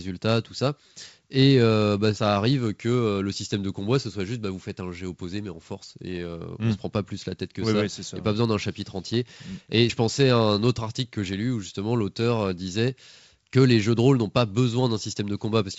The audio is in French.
résultat, tout ça. Et euh, bah, ça arrive que euh, le système de combat, ce soit juste bah, vous faites un jet opposé, mais en force. Et on hmm. se prend pas plus la tête que ça. il n'y a pas besoin d'un chapitre entier. Hmm. Et je pensais à un autre article que j'ai lu où justement l'auteur disait que les jeux de rôle n'ont pas besoin d'un système de combat, parce qu'il